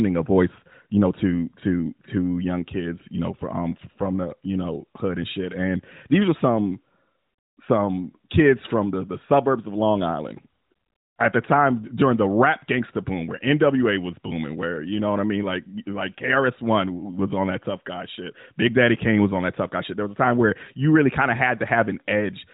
lending a voice, you know, to to to young kids, you know, from um, from the you know hood and shit. And these were some some kids from the the suburbs of Long Island at the time during the rap gangster boom where NWA was booming, where you know what I mean, like like KRS One was on that tough guy shit, Big Daddy Kane was on that tough guy shit. There was a time where you really kind of had to have an edge